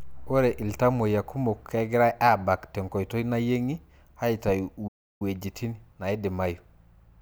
Ore ltamoyia kumok kegirae abak tenkoitoi nayengi aitayu wejitin naidimayu.